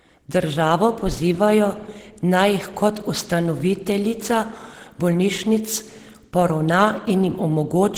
Državo pozivajo, naj jih kot ustanoviteljica bolnišnic poravna in jim omogoči